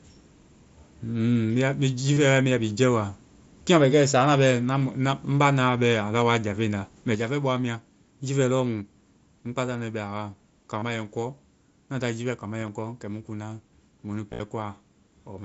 Hmmm. jiifɛ wae, me a bi jɛɛwo a. Kimu a bɛ kɛ sáana bɛ, ŋ ba na bɛ. Alɔ a woa jaafeŋ la. Mɛ jaafeŋ bɔa mia? Jiifɛ lɔ mu. Ŋ kpasaŋne bɛ a wa. Kambá yɛ ŋ kɔ. Na taae jiifɛ kambá yɛ ŋ kɔ kɛmu ŋ kuŋ na. Mɔnu pȧ koa, ɔɔ mɛ